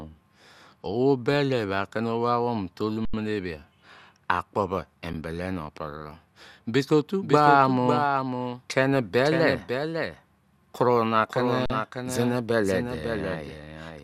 mo o bele ba kene owo ba tolu mo mene e be kpo embele na pre de beke otu gba mo ke ne bele kru nana kene zine bele den yan